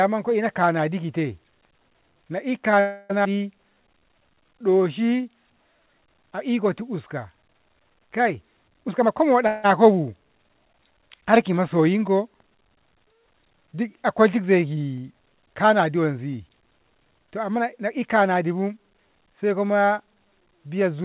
daman koina kanadi ke te ko e'kanadi doshi a ikoti uska kai uska ko moɗakobu harki mosoyinko dik a kolti zai kanadi wanse amma na na e'kanadibu saiko moya biya